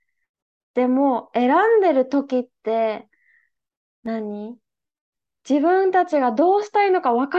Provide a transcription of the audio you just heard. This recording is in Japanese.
でも選んでる時って何自分たちがどうしたいのかわか